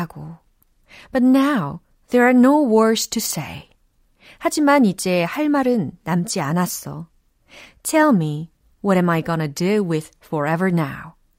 했다고. But now There are no words to say. 하지만 이제 할 말은 남지 않았어. Tell me, what am I gonna do with forever now?